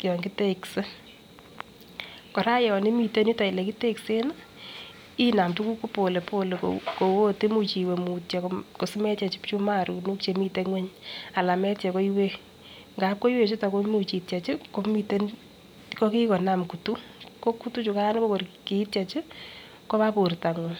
yon kiteksen. Koraa yon imiten olekiteksen nii inam tukuk polepole kou ot imuch iwee mutyo kosimetyech phumarinik chemiten ngweny alan metyevh koiwek ngap koiwek chuton ko imuch ityech komiten ko kokon kutu ko kutu chukan ko kor kityechi koba bortangung